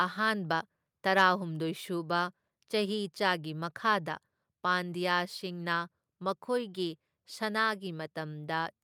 ꯑꯍꯥꯟꯕ ꯇꯔꯥꯍꯨꯝꯗꯣꯢ ꯁꯨꯕ ꯆꯍꯤꯆꯥ ꯒꯤ ꯃꯈꯥꯗ ꯄꯥꯟꯗ꯭ꯌꯥꯁꯤꯡꯅ ꯃꯈꯣꯏꯒꯤ ꯁꯅꯥꯒꯤ ꯃꯇꯝꯗ